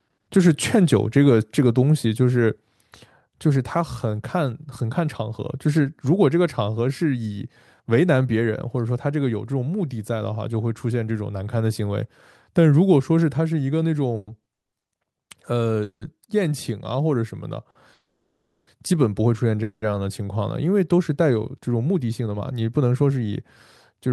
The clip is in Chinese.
就是劝酒这个这个东西，就是就是他很看很看场合，就是如果这个场合是以为难别人，或者说他这个有这种目的在的话，就会出现这种难堪的行为。但如果说是他是一个那种呃宴请啊或者什么的，基本不会出现这样的情况的，因为都是带有这种目的性的嘛。你不能说是以就是